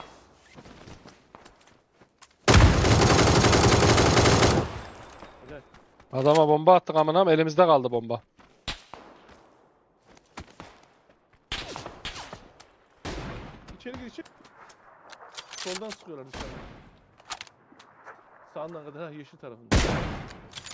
Adama bomba attık amınam elimizde kaldı bomba. İçeri gir çık. Soldan sıkıyorlar dışarıdan. Sağından kadar yeşil tarafında.